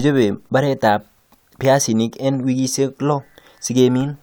Kichobe mbaretab piasinik en wikisiek lo sikemin